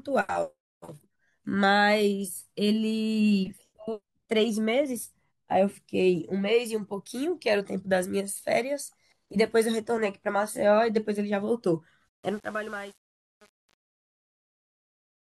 pontual, mas ele, três meses, aí eu fiquei um mês e um pouquinho, que era o tempo das minhas férias, e depois eu retornei aqui para Maceió e depois ele já voltou. Era um trabalho mais pontual, que tinha que finalizar